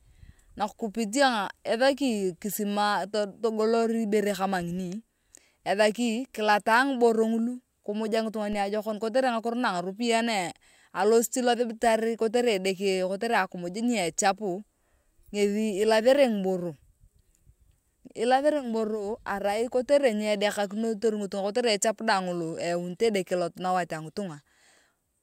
nakupitia ethaki kithimaar kori togoloor ibeere kama ngini ethaki kilata ngiboro ngulu kimuja ngitunga niajokon kotere edeke kotere akimuj na echapu ngethi ilathare ngiboro ilathere ngiboro arai kotere nye edakinoo ngitunga kotere echap daae ngolo eaunit edeke nawat a ngitunga